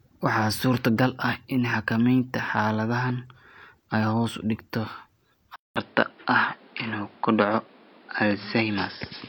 Waxaa suurtogal ah in xakamaynta xaaladahan ay hoos u dhigto khatarta ah inuu ku dhaco Alzheimers.